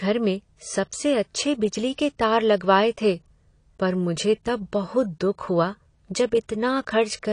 घर में सबसे अच्छे बिजली के तार लगवाये थे पर मुझे तब बहुत दुख हुआ जब इतना खर्च